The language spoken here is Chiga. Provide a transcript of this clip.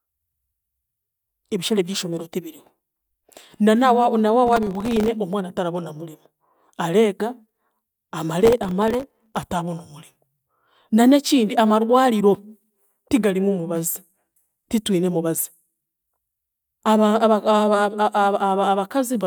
ebishare byishomero tibiriho. Nanawa na waabibwine omwana, mwana tarabona murimo, areega amare, amare ataabona omurimo. Na n'ekindi amarwariro, tigarimu mubazi, titwine mubazi, aba- aba- aba- abakazi